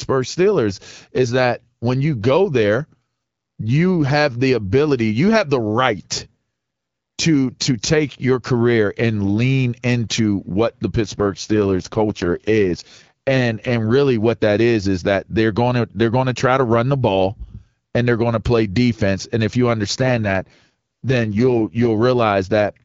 Pittsburgh Steelers is that when you go there you have the ability you have the right to to take your career and lean into what the Pittsburgh Steelers culture is and and really what that is is that they're going to they're going to try to run the ball and they're going to play defense and if you understand that then you'll you'll realize that